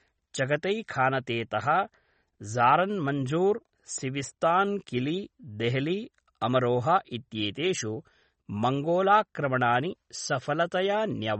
चगतैखानतेतः ज़ारन्मन्ज़ूर्, सिविस्तान्, किली, देहली, अमरोहा इत्येतेषु मङ्गोलाक्रमणानि सफलतया